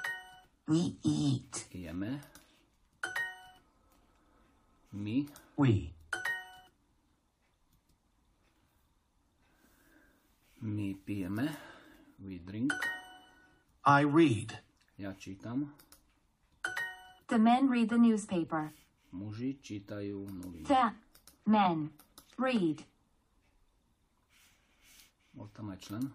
We eat. Jeme. My. We. My pijeme. We drink. I read. Ja čítam. The men read the newspaper. Muži čítajú noviny. The men read. Bol tam aj člen.